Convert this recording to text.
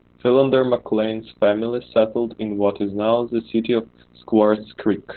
Philander McLain's family settled in what is now the City of Swartz Creek.